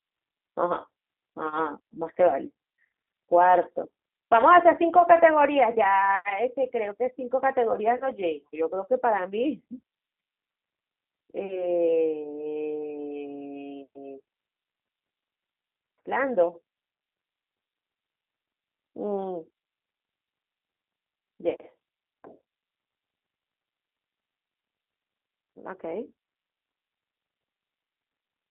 Ajá. Ah, más te vale. Cuarto. Vamos a hacer cinco categorías. Ya, este, creo que cinco categorías llego. Yo creo que para mí, eh, Lando. Mm, yes. Ok.